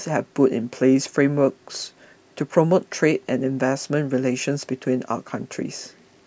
have put in place frameworks to promote trade and investment relations between our countries